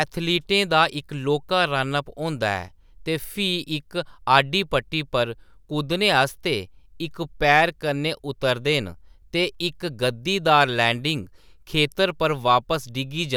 एथलीटें दा इक लौह्‌‌‌का रन अप होंदा ऐ ते फ्ही इक आडी पट्टी पर कुद्दने आस्तै इक पैर कन्नै उतरदे न ते इक गद्दीदार लैंडिंग खेतर पर बापस डिग्गी